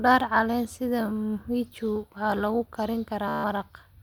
Khudaar caleen sida mxiichu waxaa lagu karin karaa maraq.